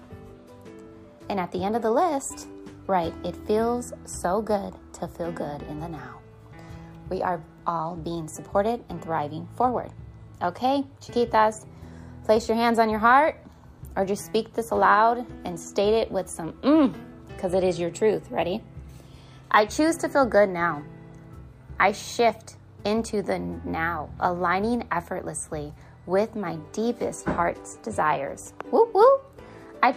And at the end of the list, Right, it feels so good to feel good in the now. We are all being supported and thriving forward. Okay, Chiquitas, place your hands on your heart or just speak this aloud and state it with some mmm, because it is your truth. Ready? I choose to feel good now. I shift into the now, aligning effortlessly with my deepest heart's desires. Woo woo! I